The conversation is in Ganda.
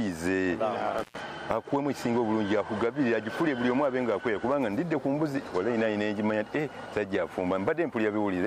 akuwemu ekisinga obulungi akugabirire agifulye buli omu abe nga akwera kubanga ndidde ku mbuzi olainainegimanya ti eh, sajja afumba mbadde mpulya biwulire